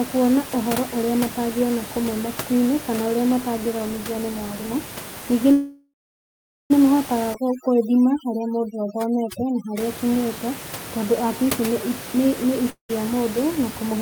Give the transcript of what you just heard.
kuona ũhoro ũrĩa matangĩona kuma mabukuinĩ kana ũrĩa matangĩthomithĩo nĩ mwarimũ. Nĩngĩ nĩmahotaga gwĩthima harĩa mũndũ athomete na harĩa akinyĩte, tondũ apu ici nĩiteithagĩa mũndũ na kũmũhe